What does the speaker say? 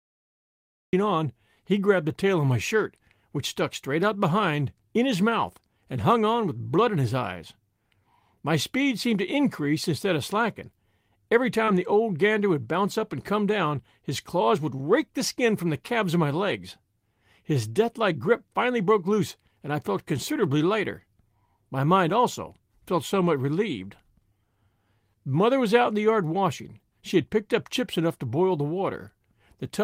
on. He grabbed the tail of my shirt, which stuck straight out behind, in his mouth, and hung on with blood in his eyes. My speed seemed to increase instead of slacken, Every time the old gander would bounce up and come down, his claws would rake the skin from the calves of my legs. His death-like grip finally broke loose, and I felt considerably lighter. My mind also felt somewhat relieved. Mother was out in the yard washing. She had picked up chips enough to boil the water. The tub